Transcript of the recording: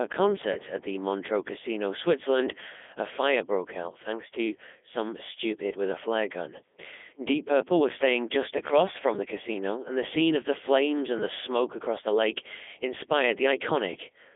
concert at the Montreux Casino, Switzerland, a fire broke out thanks to some stupid with a flare gun. Deep Purple was staying just across from the casino, and the scene of the flames and the smoke across the lake inspired the iconic